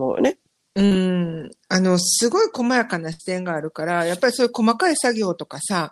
思うね。うんあのすごい細やかな視点があるからやっぱりそういう細かい作業とかさ